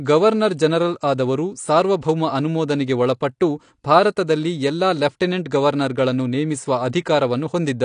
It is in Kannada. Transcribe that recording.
ಗವರ್ನರ್ ಜನರಲ್ ಆದವರು, ಸಾರ್ವಭೌಮ ಅನುಮೋದನೆಗೆ ಒಳಪಟ್ಟು ಭಾರತದಲ್ಲಿ ಎಲ್ಲಾ ಲೆಫ್ಟೆನೆಂಟ್ ಗವರ್ನರ್ಗಳನ್ನು ನೇಮಿಸುವ ಅಧಿಕಾರವನ್ನು ಹೊಂದಿದ್ದರು.